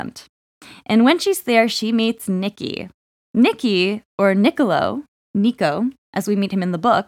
And when she's there, she meets Nicky. Nicky, or Niccolo, Nico, as we meet him in the book,